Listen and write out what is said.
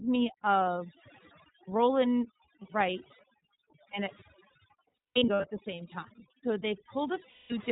me of Roland Wright and Bingo at the same time. So they've pulled a few